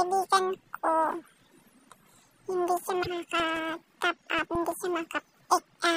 kaibigan ko, hindi siya makaka-top up, hindi siya makaka it, uh,